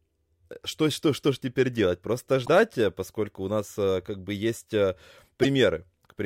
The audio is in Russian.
что, что, что же теперь делать? Просто ждать, поскольку у нас как бы есть примеры к